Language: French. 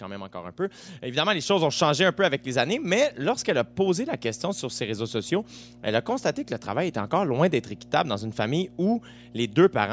quand même encore un peu. Évidemment, les choses ont changé un peu avec les années, mais lorsqu'elle a posé la question sur ses réseaux sociaux, elle a constaté que le travail est encore loin d'être équitable dans une famille où les deux parents